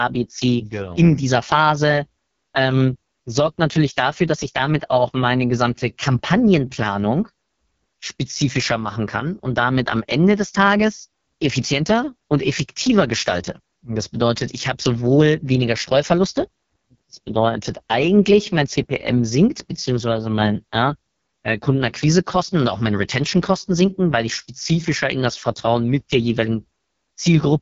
ABC genau. in dieser Phase. Ähm, sorgt natürlich dafür, dass ich damit auch meine gesamte Kampagnenplanung spezifischer machen kann und damit am Ende des Tages effizienter und effektiver gestalte. Das bedeutet, ich habe sowohl weniger Streuverluste, das bedeutet eigentlich, mein CPM sinkt, beziehungsweise mein, ja, äh, Kundenakquisekosten und auch meine Retentionkosten sinken, weil ich spezifischer in das Vertrauen mit der jeweiligen Zielgruppe